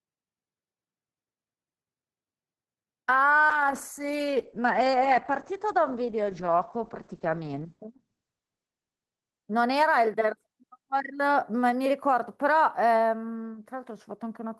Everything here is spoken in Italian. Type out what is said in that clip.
Ah sì, ma è è partito da un videogioco praticamente. Non era Elder Scrolls, ma mi ricordo, però ehm, tra l'altro ci ho fatto anche una